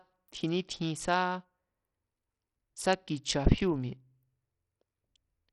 tjin nítjin sá sá ki̱cha̱ fíu̱ mi̱e̱,